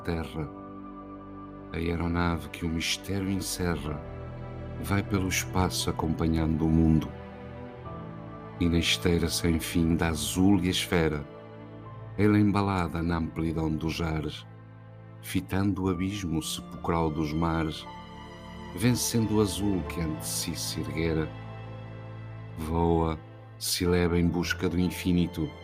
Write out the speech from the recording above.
terra. A aeronave que o mistério encerra vai pelo espaço acompanhando o mundo. E na esteira sem fim da azul e esfera, ela embalada na amplidão dos ares, fitando o abismo sepulcral dos mares, vencendo o azul que ante si se erguera, voa se leva em busca do infinito.